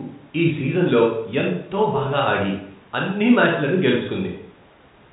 ఈ సీజన్లో ఎంతో బాగా ఆడి, అన్ని మ్యాచ్లను గెలుచుకుంది.